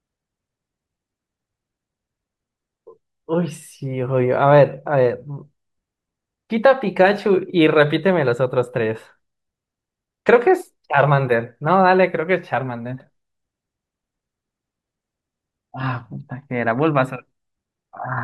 uy, sí, obvio. A ver, a ver. Quita Pikachu y repíteme los otros tres. Creo que es Charmander. No, dale, creo que es Charmander. Ah, puta que era. Bulbas